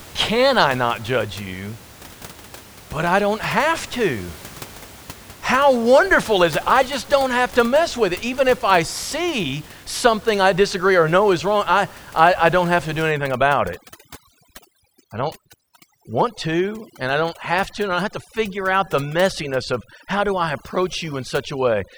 can I not judge you, but I don't have to. How wonderful is it? I just don't have to mess with it. Even if I see something I disagree or know is wrong, I, I, I, don't have to do anything about it. I don't want to, and I don't have to, and I don't have to figure out the messiness of how do I approach you in such a way.